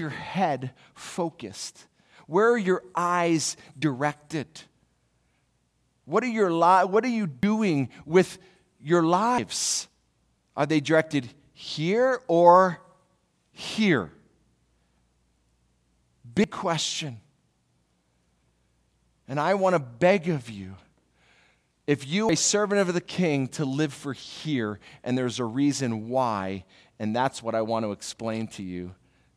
your head focused? Where are your eyes directed? What are, your li- what are you doing with your lives? Are they directed here or here? Big question. And I want to beg of you if you a servant of the king to live for here, and there's a reason why, and that's what I want to explain to you